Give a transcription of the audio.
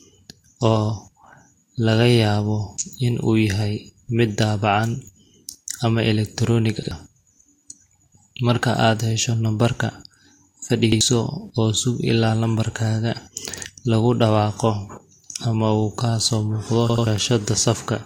oo laga yaabo in uu yahay mid daabacan ama elektaroonik ah. Marka aad hesho nambarka, fadhiiso oo sug illaa lambarkaaga lagu dhawaaqo ama uu ka soo muuqdo shaashadda safka.